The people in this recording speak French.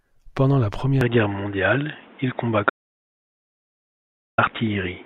Pendant la Première Guerre mondiale, il combat comme d’artillerie.